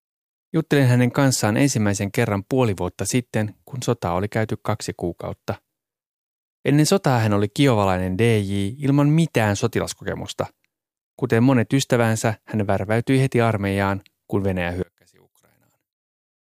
Juttelin hänen kanssaan ensimmäisen kerran puoli vuotta sitten, kun sota oli käyty kaksi kuukautta. Ennen sotaa hän oli kiovalainen DJ ilman mitään sotilaskokemusta. Kuten monet ystävänsä, hän värväytyi heti armeijaan, kun Venäjä hyökkäsi Ukrainaan.